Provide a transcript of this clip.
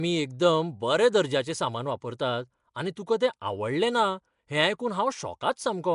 एकदम बरें दर्ज्याचें सामान वापरतात आनी तुका तें आवडलें ना हें आयकून हांव शॉकाद सामको.